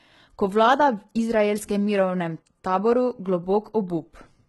Ko vlada v izraelskem mirovnem taboru globok obup?